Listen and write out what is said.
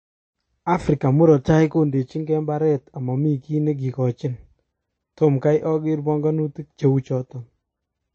Africa murot tai kondechige mbaret omomi kiy nekikochin " tom kai oker ponkonutik cheuchoton